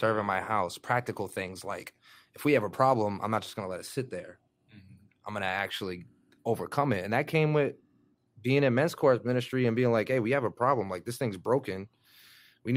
serving my house, practical things like if we have a problem, I'm not just going to let it sit there. Mm-hmm. I'm going to actually overcome it. And that came with being in men's corps ministry and being like, hey, we have a problem. Like this thing's broken. We